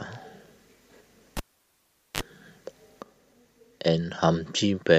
and Hum Chim